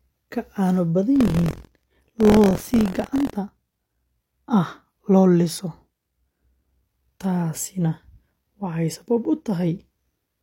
ka caano badan yihiin lo’da si gacanta ah loo liso, taasina waxay sabab u tahay